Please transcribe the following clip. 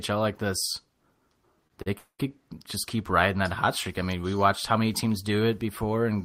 like this, they could just keep riding that hot streak. I mean, we watched how many teams do it before and